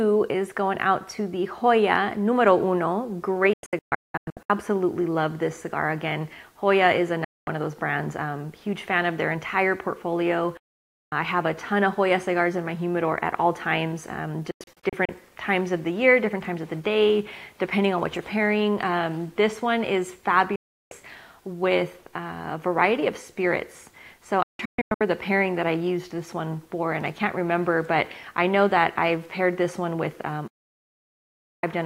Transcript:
is going out to the Joya Numero Uno. Great cigar. Um, absolutely love this cigar. Again, Joya is another one of those brands. Um, huge fan of their entire portfolio. Uh, I have a ton of Joya cigars in my humidor at all times, um, just different times of the year, different times of the day, depending on what you're pairing. Um, this one is fabulous with uh, a variety of spirits. So I'm trying to remember the pairing that I used this one for, and I can't remember, but I know that I've paired this one with um, I've done